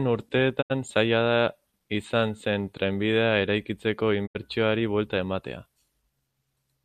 urteetan zaila izan zen trenbidea eraikitzeko inbertsioari buelta ematea.